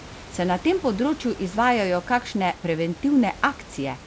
Se na tem področju izvajajo kakšne preventivne akcije?